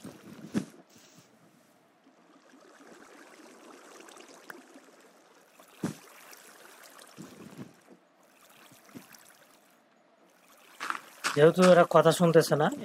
যেহেতু এরা কথা শুনতেছে না